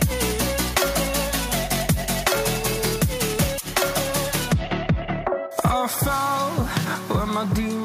my